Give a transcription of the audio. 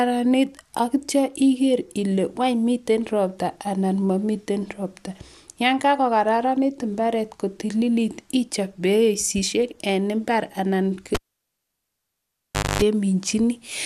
kogararaniit ak ityo igeer ile ile wany miiten ropta anan momiten ropta, yaan kagogararaniit imbareet kotililit ichoop beresiit en imbaar anan chemimchini,